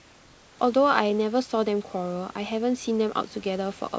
although I never saw them quarrel I haven't seen them out together for